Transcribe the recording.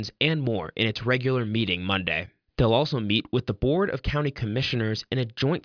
and more in its regular meeting Monday. They'll also meet with the Board of County Commissioners in a joint